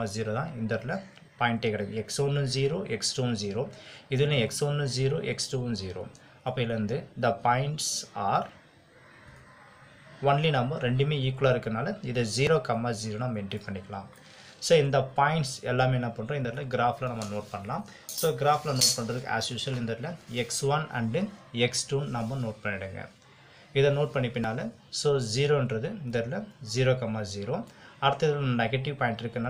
zero தான் இந்த இடத்துல பாயிண்ட்டே கிடைக்கும் எக்ஸ் ஒன்று ஜீரோ எக்ஸ் டூ ஜீரோ இதுலையும் எக்ஸ் ஒன்று ஜீரோ எக்ஸ் டூவும் ஜீரோ அப்போ இதுலேருந்து த பாயிண்ட்ஸ் ஆர் ஒன்லி நம்ம ரெண்டுமே ஈக்குவலாக இருக்கனால இதை ஜீரோ கம்மா ஜீரோ நம்ம என்ட்ரி பண்ணிக்கலாம் ஸோ இந்த பாயிண்ட்ஸ் எல்லாமே என்ன பண்ணுறோம் இந்த இடத்துல கிராஃபில் நம்ம நோட் பண்ணலாம் ஸோ கிராஃபில் நோட் பண்ணுறதுக்கு ஆஸ் யூஷுவல் இந்த இடத்துல எக்ஸ் ஒன் அண்டு எக்ஸ் டூன்னு நம்ம நோட் பண்ணிவிடுங்க இதை நோட் பண்ணி பின்னால் ஸோ ஜீரோன்றது இந்த இடத்துல ஜீரோ கம்மா ஜீரோ அடுத்தது நெகட்டிவ் பாயிண்ட் இருக்கிறனால